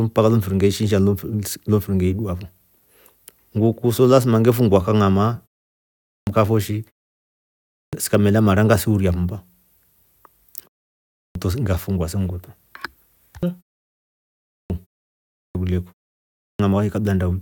mpaka lomfiri ngeishinsha lomfiri ngeidua fo. Nguku so lasma ngefungua kang'ama sikatambuka fo shi sikamela mara ngasiiulia mba ngoto se ngafungua se ngoto, kulia tangu na moja kabla ntaukiya.